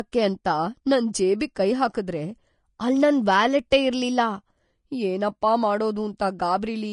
ಅಂತ ನನ್‌ ಜೇಬಿಗ್‌ ಕೈ ಹಾಕುದ್ರೆ ಅಲ್ಲ್‌ ನನ್‌ ವ್ಯಾಲೆಟ್ಟೇ ಇರ್ಲಿಲ್ಲ! ಏನಪ್ಪ ಮಾಡೋದೂಂತ ಗಾಬ್ರಿಲಿ